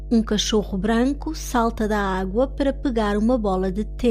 Um cachorro branco salta da água para pegar uma bola de